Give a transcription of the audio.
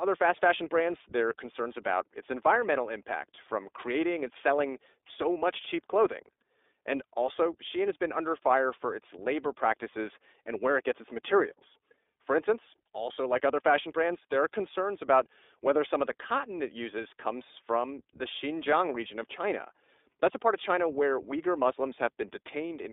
other fast fashion brands, there are concerns about its environmental impact from creating and selling so much cheap clothing. And also, Shein has been under fire for its labor practices and where it gets its materials. For instance, also like other fashion brands, there are concerns about whether some of the cotton it uses comes from the Xinjiang region of China, that's a part of China where Uyghur Muslims have been detained in